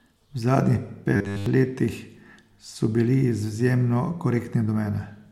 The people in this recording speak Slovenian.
V zadnjih petih letih so bili izjemno korektni do mene.